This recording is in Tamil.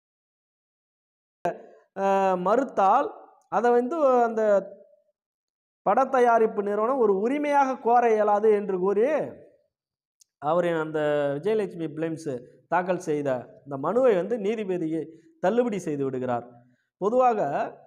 மறுத்தால் அதை வந்து அந்த படத்தயாரிப்பு தயாரிப்பு நிறுவனம் ஒரு உரிமையாக கோர இயலாது என்று கூறி அவரின் அந்த விஜயலட்சுமி பிலிம்ஸு தாக்கல் செய்த இந்த மனுவை வந்து நீதிபதி தள்ளுபடி செய்து விடுகிறார் பொதுவாக